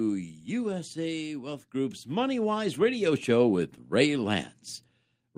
USA Wealth Group's MoneyWise radio show with Ray Lance.